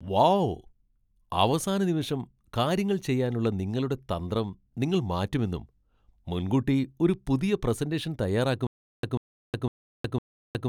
Wow ! അവസാന നിമിഷം കാര്യങ്ങൾ ചെയ്യാനുള്ള നിങ്ങളുടെ തന്ത്രം നിങ്ങൾ മാറ്റുമെന്നും, മുൻകൂട്ടി ഒരു പുതിയ പ്രസന്റേഷൻ തയ്യാറാക്കുമെന്നും